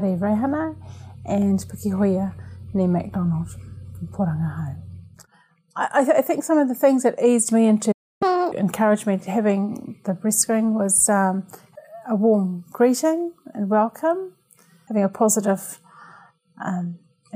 Hare Reihana, and Pukihoia, Ne MacDonald, from Poranga I, th- I think some of the things that eased me into encouraged me to having the breastfeeding was um, a warm greeting and welcome. having a positive, um,